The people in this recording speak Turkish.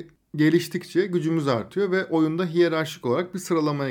geliştikçe gücümüz artıyor ve oyunda hiyerarşik olarak bir sıralamaya